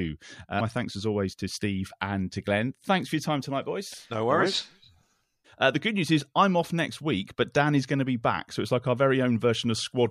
Uh, my thanks as always to Steve and to Glenn. Thanks for your time tonight, boys. No worries. No worries. Uh, the good news is I'm off next week, but Dan is going to be back, so it's like our very own version of squad